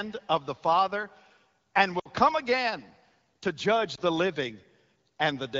of the Father, and will come again to judge the living and the